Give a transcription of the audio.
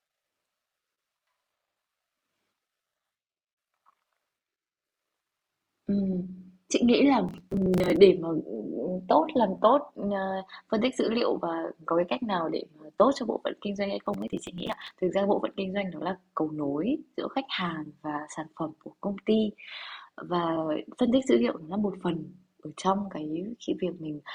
Ừm, chị nghĩ là, ừm, ờ, để mà, ừm, tốt làm tốt, ờ, phân tích dữ liệu và có cái cách nào để mà tốt cho bộ phận kinh doanh hay không ấy, thì chị nghĩ là thực ra bộ phận kinh doanh đó là cầu nối giữa khách hàng và sản phẩm của công ty và phân tích dữ liệu nó là một phần ở trong cái khi việc mình